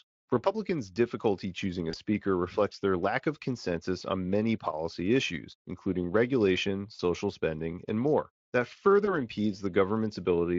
Republicans' difficulty choosing a speaker reflects their lack of consensus on many policy issues, including regulation, social spending, and more. That further impedes the government's ability